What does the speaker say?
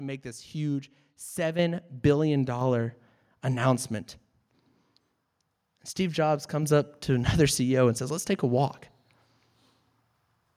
make this huge $7 billion announcement. Steve Jobs comes up to another CEO and says, Let's take a walk.